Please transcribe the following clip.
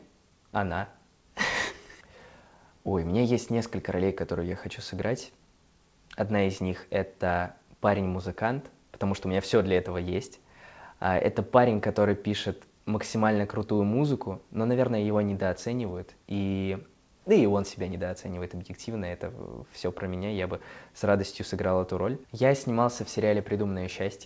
она. Ой, у меня есть несколько ролей, которые я хочу сыграть. Одна из них — это парень-музыкант, потому что у меня все для этого есть. А, это парень, который пишет максимально крутую музыку, но, наверное, его недооценивают. И да и он себя недооценивает объективно, это все про меня, я бы с радостью сыграл эту роль. Я снимался в сериале «Придуманное счастье»,